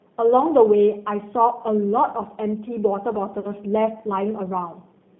along the way I saw a lot of empty water bottles left lying around